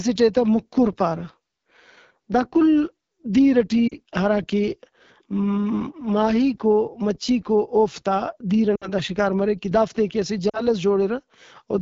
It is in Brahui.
اسٹ ئے تہ مُکھر پارہ ۔دا کل دیر ٹی ہراکہ ماہیکو مچھیکو اوفتا دِیر ئنا دا شکار مریک کہ دافتیکہ اسہ جال ئس جوڑرہ او